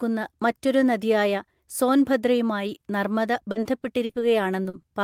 ഒഴുകുന്ന മറ്റൊരു നദിയായ സോൻഭദ്രയുമായി നർമദ ബന്ധപ്പെട്ടിരിക്കുകയാണെന്നും